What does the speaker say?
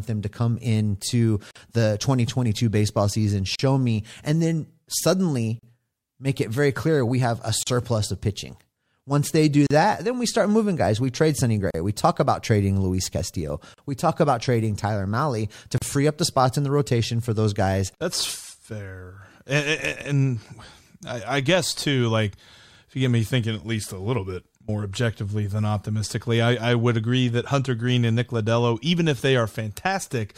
them to come into the 2022 baseball season, show me, and then suddenly make it very clear we have a surplus of pitching. Once they do that, then we start moving guys. We trade Sonny Gray. We talk about trading Luis Castillo. We talk about trading Tyler Mahle to free up the spots in the rotation for those guys. That's fair. And, I guess, too, like, if you get me thinking at least a little bit more objectively than optimistically, I, I would agree that Hunter Greene and Nick Lodolo, even if they are fantastic,